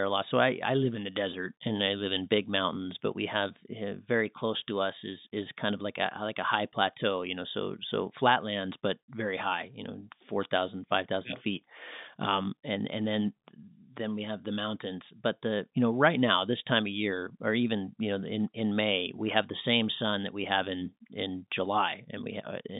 a lot. So I, I live in the desert and I live in big mountains, but we have eh, very close to us is is kind of like a like a high plateau, you know. So so flatlands, but very high, you know, 4,000, 5,000 yeah. feet, um, and and then then we have the mountains. But the you know right now this time of year, or even you know in in May, we have the same sun that we have in in July, and we have, uh, in